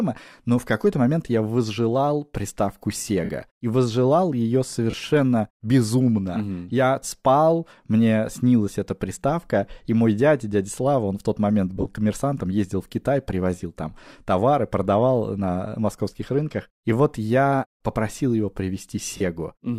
но в какой-то момент я возжелал приставку Sega и возжелал ее совершенно безумно. Mm -hmm. Я спал, мне снилась эта приставка, и мой дядя, дядя Слава, он в тот момент был коммерсантом, ездил в Китай, привозил там товары, продавал на московских рынках. И вот я попросил его привезти Сегу.